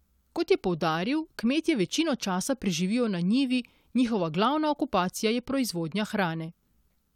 Kot je poudaril, kmetje večino časa preživijo na njivi, njihova glavna okupacija je proizvodnja hrane.